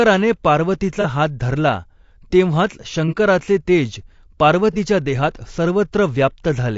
शंकराने पार्वतीचा हात धरला तेंव्हाच शंकराचे तेज पार्वतीच्या देहात सर्वत्र व्याप्त झाले.